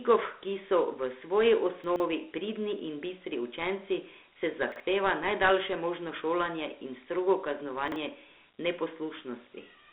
ki so v svoji osnovi pridni in bistri učenci, se zahteva najdaljše možno šolanje in strogo kaznovanje neposlušnosti.